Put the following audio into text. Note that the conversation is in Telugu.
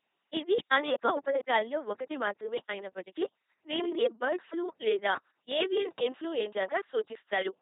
ఇది అనేక ఉప రకాల్లో ఒకటి మాత్రమే అయినప్పటికీ దీనిని బర్డ్ ఫ్లూ లేదా ఏవియన్ ఇన్ఫ్లుఎంజాగా సూచిస్తారు.